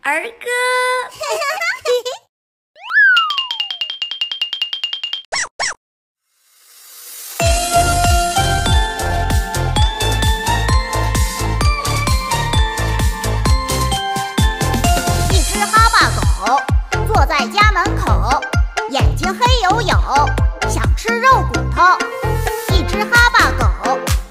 儿歌。一只哈巴狗坐在家门口，眼睛黑黝黝，想吃肉骨头。一只哈巴狗